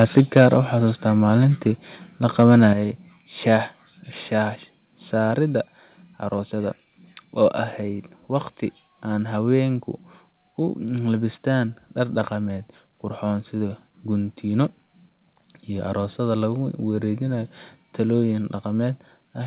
si gaar ah u xasuustaa maalintii la qabanayey shaash saaridda aroosadda, oo ahayd waqti ay haweenku ku labbistaan dhar dhaqameed qurxoon sida guntiino, iyo aroosadda lagu wareejinayay tallooyin dhaqameed ah